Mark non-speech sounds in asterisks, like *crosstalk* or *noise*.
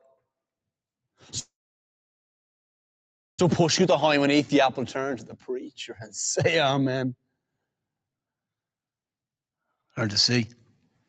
So push you the high and eat the apple, turn to the preacher and *laughs* say amen. Or to see,